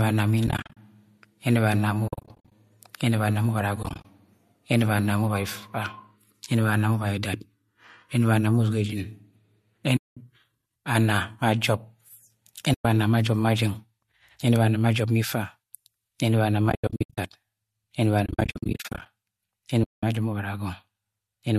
anna ma uborạgong, enɨp anna ma uzegejin enɨp anna ma jọp ma jẹng ẹnɨp amaa ma jọp ma ifa ẹnɨp anna ma jọp ma ubaragọng ẹnɨp